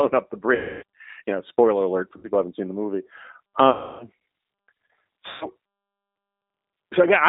blown up the bridge. You know, spoiler alert for people who haven't seen the movie. Um, so, so again,